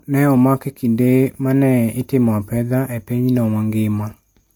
ne omak e kinde ma ne itimo apedha e pinyno mangima.